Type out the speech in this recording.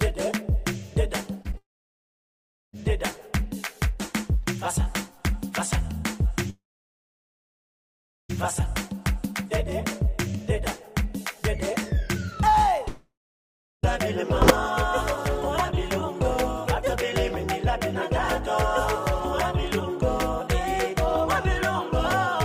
nila bili